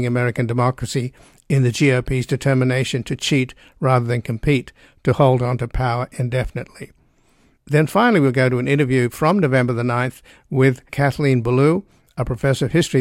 American democracy in the GOP's determination to cheat rather than compete to hold on to power indefinitely. Then finally, we'll go to an interview from November the 9th with Kathleen Belew, a professor of history